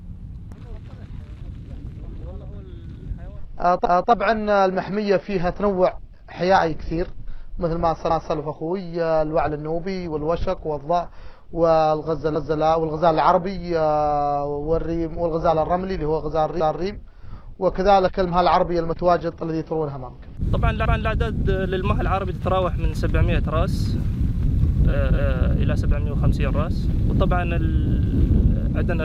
آه، طبعا المحمية فيها تنوع حيائي كثير مثل ما سلف أخوي آه، الوعل النوبي والوشق والضع والغزال والغزال العربي آه، والريم والغزال الرملي اللي هو غزال الريم وكذلك المها العربي المتواجد الذي ترونه امامك. طبعا الاعداد للمها العربي تتراوح من 700 راس آه، الى 750 راس وطبعا عندنا